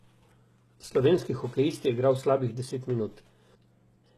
Slovenski hokejist je igral slabih deset minut.